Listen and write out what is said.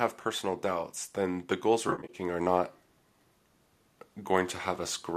have personal doubts, then the goals we're making are not going to have us